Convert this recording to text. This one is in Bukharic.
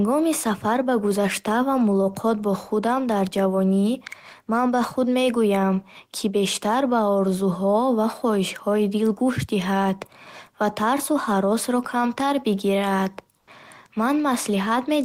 Ҳангоми сафар ба гузашта ва мулоқот бо худам дар ҷавонӣ, ман ба худ мегӯям, ки бештар ба орзуҳо ва хоҳишҳои дил гӯш диҳад ва тарсу ҳаросҳоро камтар бигирад. Ман маслиҳат